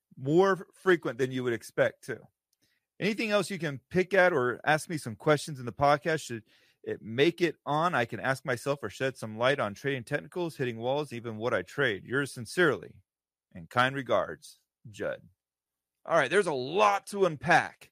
More frequent than you would expect, too. Anything else you can pick at or ask me some questions in the podcast? Should it make it on? I can ask myself or shed some light on trading technicals, hitting walls, even what I trade. Yours sincerely and kind regards, Judd. All right, there's a lot to unpack